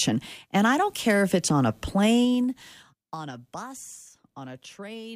And I don't care if it's on a plane, on a bus, on a train,